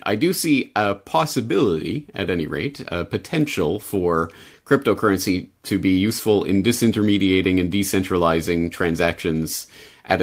I do see a possibility, at any rate, a potential for cryptocurrency to be useful in disintermediating and decentralizing transactions at